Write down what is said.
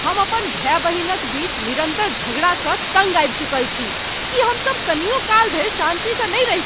हम अपन भाय बहिनक बीच निरन्तर झगड़ासँ तङ्ग आबि चुकल छी। की हमसब कनियो काल धरि शान्तिसँ नहि रहि